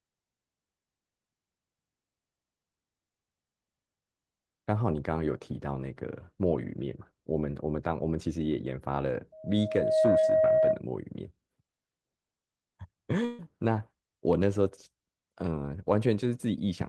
刚好你刚刚有提到那个墨鱼面嘛，我们我们当我们其实也研发了 vegan 素食版本的墨鱼面。那我那时候，嗯、完全就是自己异想